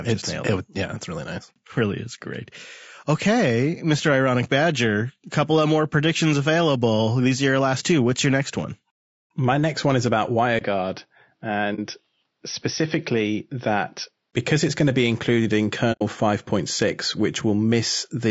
just it's, nailed it. it. Yeah, it's really nice. Really is great. Okay, Mr. Ironic Badger, a couple of more predictions available. These are your last two. What's your next one? My next one is about WireGuard and specifically that because it's going to be included in kernel 5.6, which will miss the